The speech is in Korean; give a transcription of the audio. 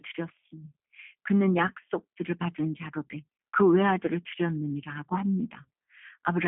드렸으니 그는 약속들을 받은 자로 되그 외아들을 드렸느니라 고 합니다.